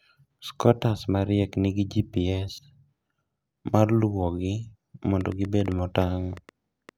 Scooters mariek nigi GPS mar luwogi mondo gibed motang'.